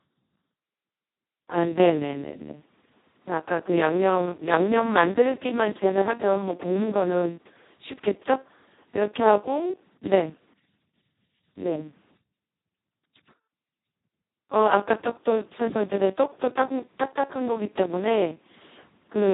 아 네네네네. 아까 그 양념 양념 만들기만 제외하면 뭐 볶는 거는 쉽겠죠? 이렇게 하고 네. 네. 어 아까 떡도 설명드린 떡도 딱 딱딱한 거기 때문에 그